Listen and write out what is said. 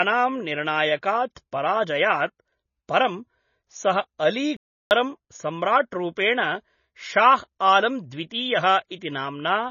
निर्णायकात् पराजयात् परं, सः अली गौहरं सम्राट्रूपेण शाह् आलम् द्वितीयः इति नाम्ना